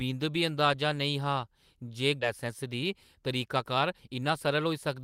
बिंद बी अंदाजा नेईं हा जे लसैंस दी तरीकाकार इन्ना सरल होई सकदा